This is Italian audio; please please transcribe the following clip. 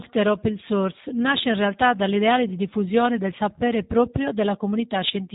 software open source nasce in realtà dall'ideale di diffusione del sapere proprio della comunità